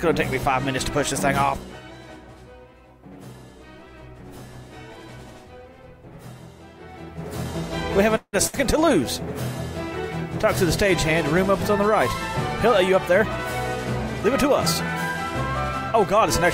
gonna take me five minutes to push this thing off. We haven't a second to lose. Talk to the stagehand. Room opens on the right. Hill, are you up there? Leave it to us. Oh god, it's an